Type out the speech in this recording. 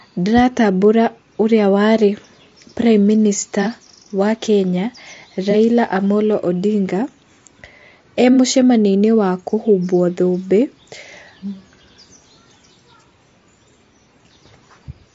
Ndĩratambũra ũrĩa warĩ Prime Minister wa Kenya, Raila Amolo Ondinga, emũcamanio-inĩ wa kũhumbuo thũmbĩ.